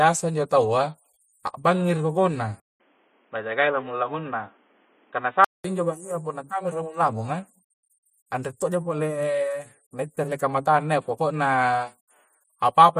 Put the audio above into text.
biasa injo taua a' bangi i rikoko na, najagai lamung-lamung na kah nasaba injo bahi' ya punna antamai ri lamung-lamunga, anre to ja pole nettele matangna ya, pokok na apa-apa